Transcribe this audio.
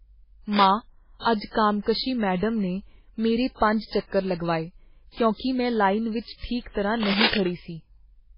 ਮਾਂ, ਅੱਜ ਕਾਮਕਸ਼ੀ ਮੈਡਮ ਨੇ ਮੇਰੇ ਪੰਜ ਚੱਕਰ ਲਗਵਾਏ ਕਿਉਂਕਿ ਮੈਂ ਲਾਈਨ ਵਿੱਚ ਠੀਕ ਤਰ੍ਹਾਂ ਨਹੀਂ ਖੜ੍ਹੀ ਸੀ